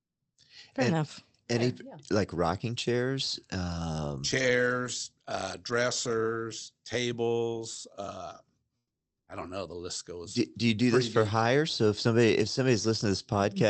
Fair and, enough. Any yeah. like rocking chairs, um, chairs, uh, dressers, tables. Uh, I don't know. The list goes. Do, do you do this for hire? So if somebody if somebody's listening to this podcast